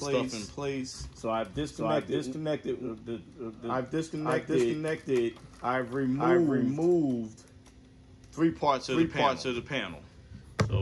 stuff in place. So I've disconnected the, I've disconnected, I've removed three parts of the panel.